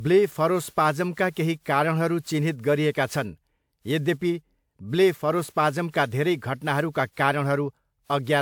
ब्लेफरोस्पाज्मका केही कारणहरू चिह्नित गरिएका छन्, यद्यपि, ब्लेफरोस्पाज्मका धेरै घटनाहरूका कारणहरू अज्ञात